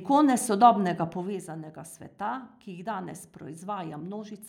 Ikone sodobnega povezanega sveta, ki jih danes proizvaja množica